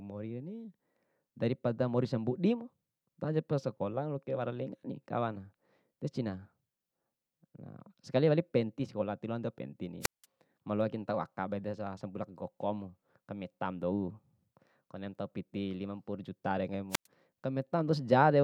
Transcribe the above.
morikeni, dari pada mori sambudimu tahojapu lao sakola, wati wara kawan des cina, sekali wali penti sakola wati loana da pentini, maloadim tau aka baiku da sampula sagokomu, kametaba dou, konemu ntau piti limampuru jutare nggahimu, kamentab dou sejare